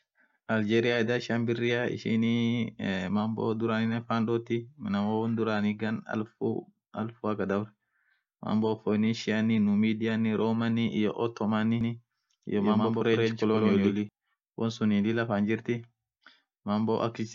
Algeria adhaa ishian birria ishin mambo dhuraninen fandhoti inamaa won dhurani ghan elfuu kaa dabree mambo foenishiani median romani iyo otomani iyo mambo french ukolonion wonsunn lila fan jirti mambo